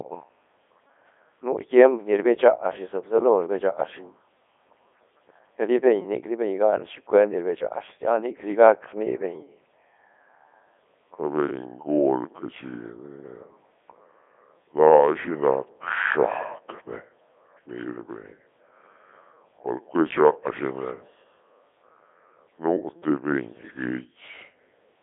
nu- nu tiemp ni rbecha rashi supsalo rbecha rashi lla di beñ nic ti beñ gan shi cuent nic rbecha rashi ah nic sigac rni beñ ra bengol cashi ne lashi nac shac ne rni ra beñ bal cuesha shi ne nu te beñ geitk